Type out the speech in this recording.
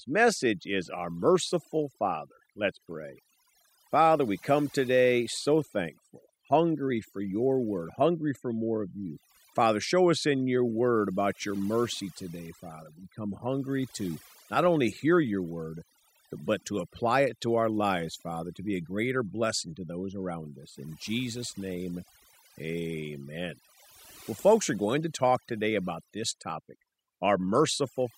message is Our Merciful Father. Let's pray. Father, we come today so thankful, hungry for your word, hungry for more of you. Father, show us in your word about your mercy today, Father. We come hungry to not only hear your word, but to apply it to our lives, Father, to be a greater blessing to those around us. In Jesus' name, amen. Well, folks are going to talk today about this topic our merciful